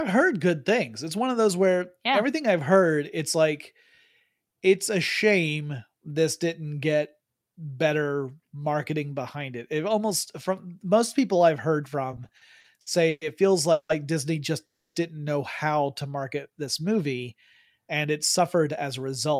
heard good things it's one of those where yeah. everything i've heard it's like it's a shame this didn't get better marketing behind it it almost from most people i've heard from say it feels like disney just didn't know how to market this movie and it suffered as a result